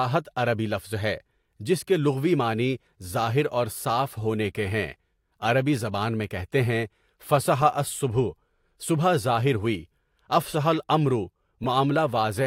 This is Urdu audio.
عربی لفظ ہے جس کے لغوی معنی ظاہر اور صاف ہونے کے ہیں عربی زبان میں کہتے ہیں فَصَحَ الصبحُ صبح ظاہر ہوئی اَفْصَحَ الاَمرُ معاملہ واضح